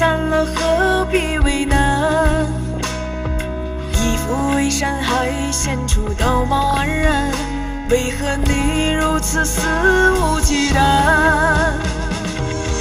散了，何必为难？一副为善还显出道貌岸然，为何你如此肆无忌惮？